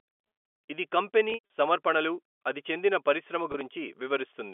ఇది కంపెనీ సమర్పణలు, అది చెందిన పరిశ్రమ గురించి వివరిస్తుంది.